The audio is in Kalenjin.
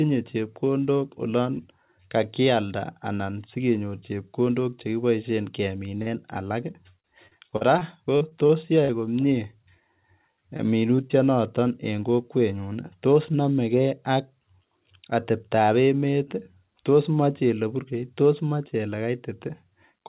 tinyee chepkondok olon kakialda anan sikenyor chepkondok keminen alak ii? Koraa kotos yoe komie minutionoton en kokwenyun ii? Tos nomegee ak ateptab emet ii? Tos moche ole burgei ii? Tos moche ole kaitit ii?